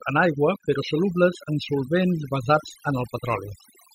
en aigua però solubles en solvents basats en el petroli.